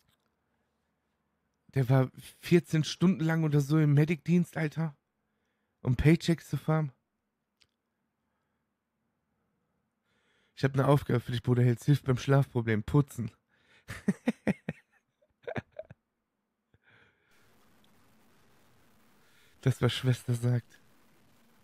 Der war 14 Stunden lang oder so im Medic-Dienst, Alter. Um Paychecks zu farmen. Ich habe eine Aufgabe für dich, Bruder. Hilf beim Schlafproblem. Putzen. das, was Schwester sagt.